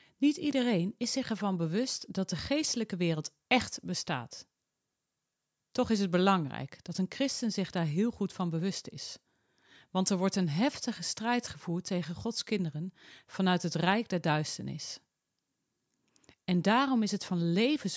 Niet iedereen is zich ervan bewust dat de geestelijke wereld echt bestaat. Toch is het belangrijk dat een christen zich daar heel goed van bewust is. Want er wordt een heftige strijd gevoerd tegen Gods kinderen vanuit het rijk der duisternis. En daarom is het van levensbelang